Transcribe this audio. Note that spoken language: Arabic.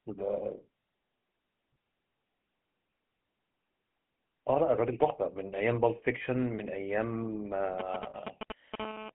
ده- اه لا الراجل تحفه من ايام بالب فيكشن من ايام آه